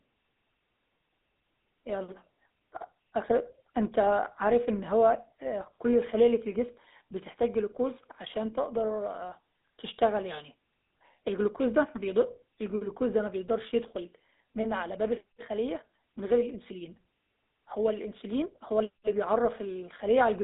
يلا اخر انت عارف ان هو آه، كل الخلايا اللي في الجسم بتحتاج جلوكوز عشان تقدر آه، تشتغل يعني الجلوكوز ده ما بيقدر الجلوكوز ده ما بيقدرش يدخل من على باب الخلية من غير الانسولين هو الانسولين هو اللي بيعرف الخلية على